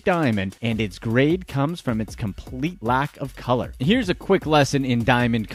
diamond, and its grade comes from its complete lack of color. Here's a quick lesson in diamond